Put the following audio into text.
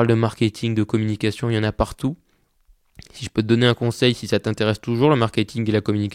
de marketing, de communication, il y en a partout. Si je peux te donner un conseil, si ça t'intéresse toujours, le marketing et la